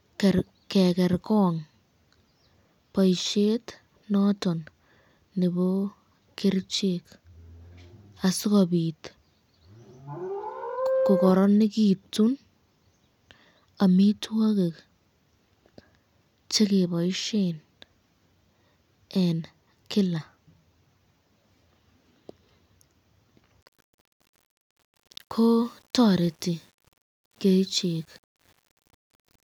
ke ker kong boisiet noton nebo kerichek asikobit ko koronegitun omitwogik che keboishen en kila. Ko toreti kerichek.